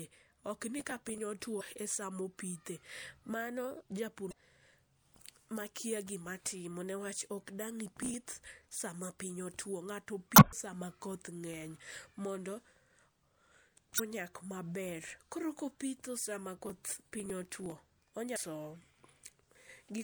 ok ni ka piny otwo esamo pithe. Mano japur makia gima timo newach ok dang' ipith sama piny otuo ng'ato sama koth ng'eny mondo onyak maber. Koro kopitho sama koth piny otuo onya koso gik